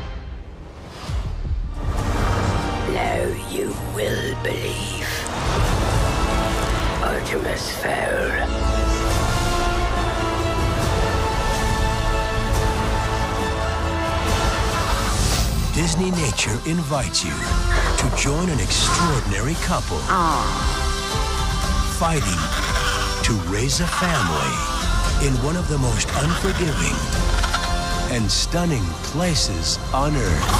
Now you will believe. Artemis Fowl. Disney Nature invites you to join an extraordinary couple Aww. fighting to raise a family in one of the most unforgiving and stunning places on Earth.